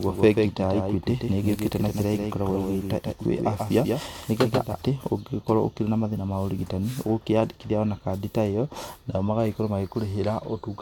nayo bengi ta ya Equity nĩ ĩgĩũkĩte na kĩrĩa ĩkoragwo ĩgĩta Equity Afia nĩgetha atĩ ũngĩkorwo ũkĩrĩ na mathina ma ũrigitani ũgũkĩandĩkithia o na kadi ta ĩyo nao magakorwo magĩkũrihĩra ũtungata